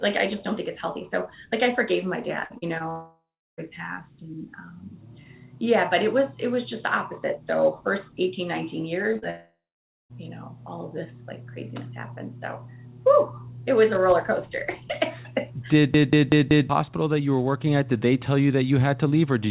like i just don't think it's healthy so like i forgave my dad you know he passed and um, yeah but it was it was just the opposite so first 18 19 years and you know all of this like craziness happened so whew, it was a roller coaster did hospital that you were working at did they tell you that you had to leave or did